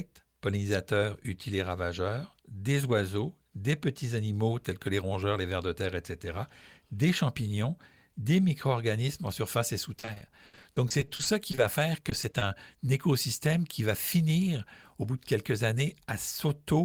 pollinisateurs, utiles et ravageurs, des oiseaux, des petits animaux tels que les rongeurs, les vers de terre, etc., des champignons, des micro-organismes en surface et sous terre. Donc c'est tout ça qui va faire que c'est un écosystème qui va finir au bout de quelques années, à